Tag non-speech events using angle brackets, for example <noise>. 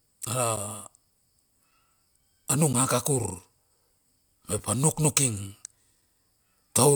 <hesitation> anung a kakur ap a nuknuking taur